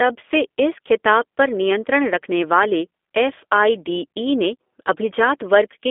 तब से इस खिताब पर नियंत्रण रखने वाले एफ़ आई डी ई ने अभिजात वर्ग के